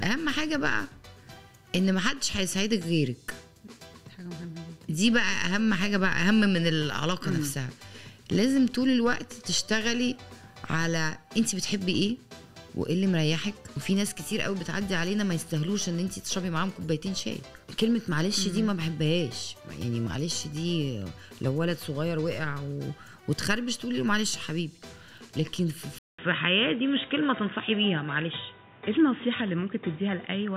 اهم حاجه بقى ان ما حدش هيساعدك غيرك دي بقى اهم حاجه بقى اهم من العلاقه نفسها لازم طول الوقت تشتغلي على انت بتحبي ايه وايه اللي مريحك وفي ناس كتير قوي بتعدي علينا ما يستاهلوش ان انت تشربي معاهم كوبايتين شاي كلمه معلش دي ما بحبهاش يعني معلش دي لو ولد صغير وقع و... وتخربش تقولي له معلش حبيبي لكن في حياه دي مش كلمه تنصحي بيها معلش ايه النصيحه اللي ممكن تديها لاي